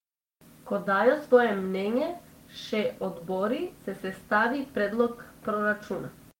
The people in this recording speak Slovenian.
Ko dajo svoje mnenje še odbori, se sestavi predlog proračuna.